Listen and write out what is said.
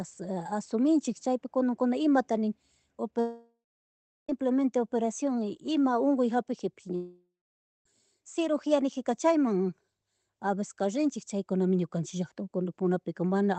asuminchik chaypikuna imata nin operaciòn, simplemente operaciòn ima unkuy hapikhipi ña cirujianijika chayman a veceska rinchik chaykunami ñukanchik llackta ukukunapi mana